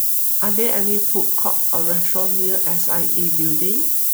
Are There any Food Court Or Restaurant near S I A Building